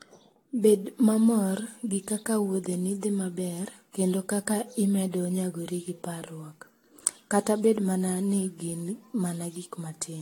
Bed mamor gi kaka wuodheni dhi maber kendo kaka imedo nyagori gi parruok, kata bed mana ni gin mana gik matindo.